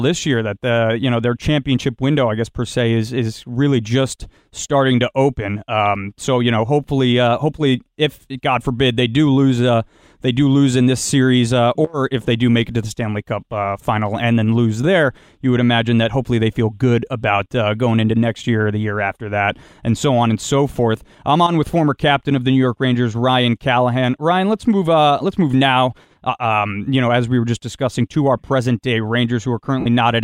this year. That the uh, you know their championship window, I guess per se, is is really just starting to open. Um, so you know, hopefully, uh, hopefully, if God forbid they do lose a uh, they do lose in this series, uh, or if they do make it to the Stanley Cup uh, final and then lose there, you would imagine that hopefully they feel good about uh, going into next year or the year after that, and so on and so forth. I'm on with former captain of the New York Rangers, Ryan Callahan. Ryan, let's move. Uh, let's move now uh, um, you know, as we were just discussing, to our present day Rangers, who are currently knotted